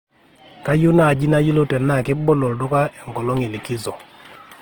kayieu naaji nayiolou tenaa kebolo olduka enkolong e likizo